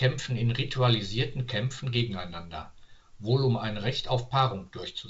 kämpfen in ritualisierten Kämpfen gegeneinander, wohl um ein Recht auf Paarung durchzusetzen.